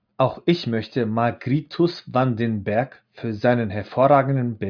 Auch ich möchte Margrietus van den Berg für seinen hervorragenden